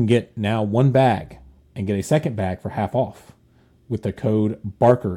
get now one bag and get a second bag for half off with the code BARKER